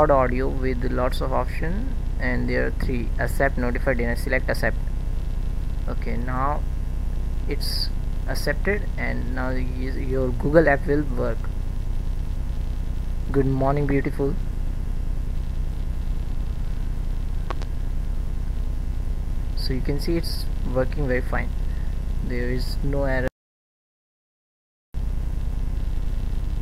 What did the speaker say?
audio with lots of option and there are three accept notify DNS select accept okay now it's accepted and now your Google app will work good morning beautiful so you can see it's working very fine there is no error